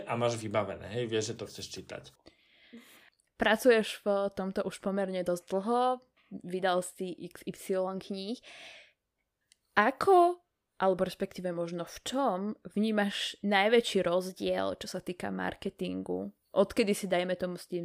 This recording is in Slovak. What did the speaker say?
a máš vybavené, hej, vieš, že to chceš čítať. Pracuješ v tomto už pomerne dosť dlho, vydal si XY kníh. Ako, alebo respektíve možno v čom, vnímaš najväčší rozdiel, čo sa týka marketingu? Odkedy si, dajme tomu, s tým